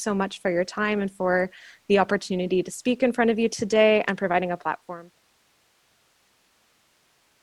so much for your time and for the opportunity to speak in front of you today and providing a platform. As you heard, yeah, the owner vouched for,